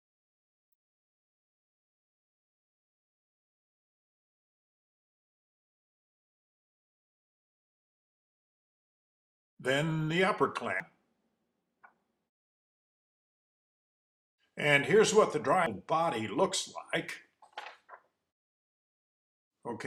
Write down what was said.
then the upper clam. And here's what the dry assembled body looks like. Okay,